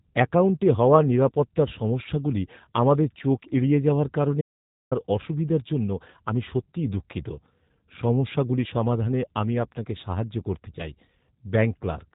অ্যাকাউন্টে হওয়া নিরাপত্তার সমস্যাগুলি আমাদের চোখ এড়িয়ে যাওয়ার কারণে অসুবিধার জন্য আমি সত্যিই দুঃখিত। সমস্যাগুলি সমাধানে আমি আপনাকে সাহায্য করতে চাই। Bank clerk